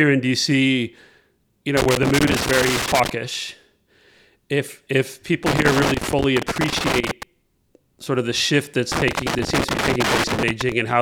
in D.C., you know, where the mood is very hawkish, if if people here really fully appreciate sort of the shift that's taking that seems to be taking place in Beijing and how